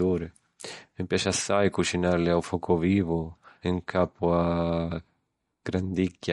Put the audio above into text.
mi piaci assai cucinàrili a focu vivu, ncapu a gradigghia.